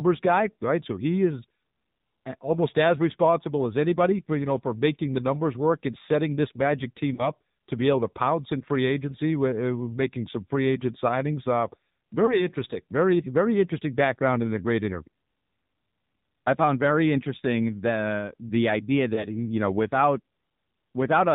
numbers guy, right? So he is eh, almost as responsible as anybody for you know for making the numbers work and setting this magic team up to be able to pounce in free agency. Uh, making some free agent signings. Uh, very interesting. Very, very interesting background and a great interview. I found very interesting the the idea that he, you know, without without